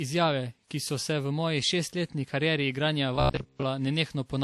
izjave, ki so se v moji šestletni karieri igranja vaterpola nenehno